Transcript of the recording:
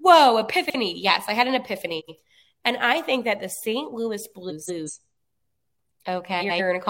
Whoa, epiphany. Yes, I had an epiphany. And I think that the St. Louis Blues, okay, you're going to call